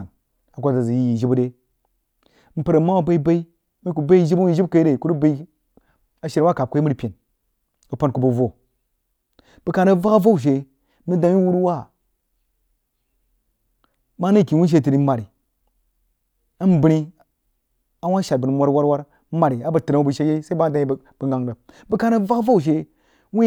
gkuh dada zəg yi yi jibə re mpər mah baibai whin kuh bai jibə whin jibə kai re a she bah a kab kuh i aməripen bəg pan kuh bəg voh bəg kah rig vak avou she mrig dan yi wuruwah mah nəi kini wunshei tri mari a nbəni awah shad bəg nəm war war war mari a bəg təd a bəg she yai sai bəg nah dan yi bəg ghang rig bəg kah rig vak avou